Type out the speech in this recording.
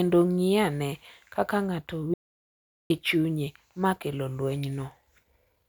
Kendo ng’i ane kaka ng’ato e chunye ma kelo lwenyno.